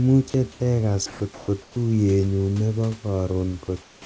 imuje itegas kotko tuyenyun nebo korun ng'ot ko